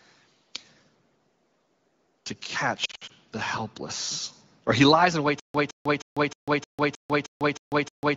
to catch the helpless, or he lies in wait